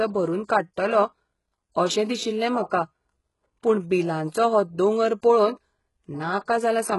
भरून काडटलो अशें दिशिल्लें म्हाका. पूण बिलांचो हो दोंगर पळोवन नाका जालां